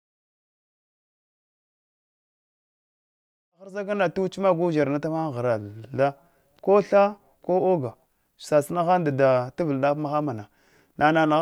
ai tazhazh hannye na an hichin ma harza kana nata wuch makana nagu zharanatahan gharaltha, ko tha, ko oga sasina han dadan tavl ɗaf maham mana nana